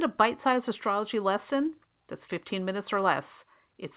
a bite sized astrology lesson that's 15 minutes or less. It's